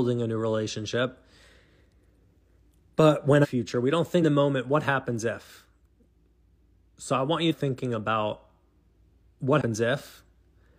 building a new relationship. But when future. We don't think the moment, what happens if? So I want you thinking about what happens if,